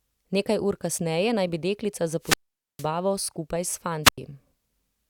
Nekaj ur kasneje naj bi deklica zabavo skupaj s fanti.